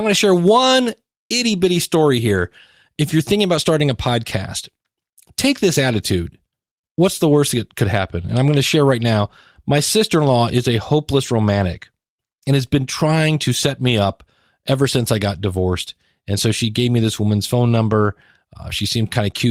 going to share one itty bitty story here. If you're thinking about starting a podcast, take this attitude. What's the worst that could happen? And I'm going to share right now. My sister in law is a hopeless romantic and has been trying to set me up ever since I got divorced. And so she gave me this woman's phone number. Uh, she seemed kind of cute.